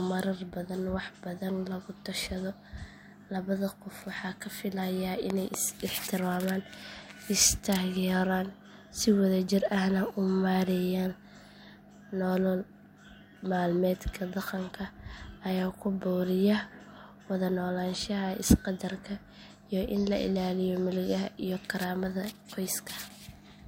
marar badan wax badan lagu tashado labada qof waxaa la filayaa inay is ixtiraamaan is taageeraan si wadajir ahna u maareeyaan nolol maalmeedka dhaqanka ayaa ku boorriya wada noolaanshaha is qadarka iyo in la ilaaliyo milgaha iyo karaamada qoyska.